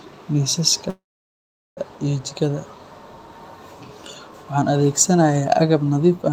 miisaska iyo jikada. Waxaan adeegsanayaa agab nadiif